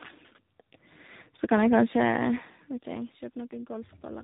Så kan jeg kanskje, vet ikke, jeg, kjøpe noe golfballer